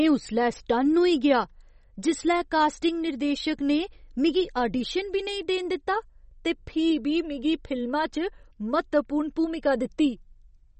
उसलै सटन्न होई गेआ जिसलै कास्टिंग निर्देशक ने मिगी आडीशन बी नेईं देन दित्ता ते फ्ही बी मिगी फिल्मा च म्हत्तवपूर्ण भूमिका दित्ती।